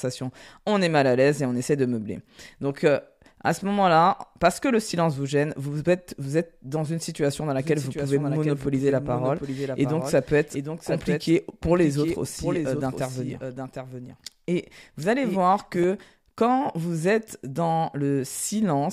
conversation, on est mal à l'aise et on essaie de meubler. Donc, à ce moment-là, parce que le silence vous gêne, vous êtes, vous êtes dans une situation dans laquelle vous pouvez monopoliser la parole. Et donc, ça peut être compliqué pour les autres aussi euh, d'intervenir. Et vous allez voir que quand vous êtes dans le silence,